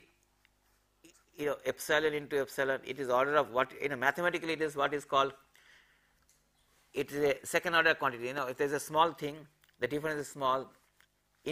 you know epsilon into epsilon it is order of what you know mathematically it is what is called it is a second order quantity you know if there is a small thing the difference is small